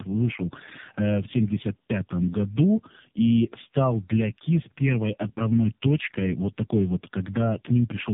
вышел э, в 75 году и стал для Kiss первой отправной точкой вот такой вот, когда к ним пришел